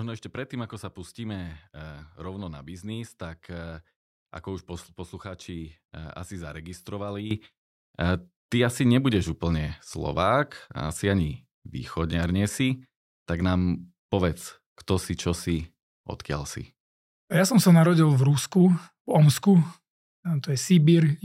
ešte predtým, ako sa pustíme eh, rovno na biznis, tak eh, ako už poslucháči eh, asi zaregistrovali, ty asi nebudeš úplne Slovák, asi ani východňar nie si, tak nám povedz, kto si, čo si, odkiaľ si. Ja som sa narodil v Rusku, v Omsku, to je Sibír,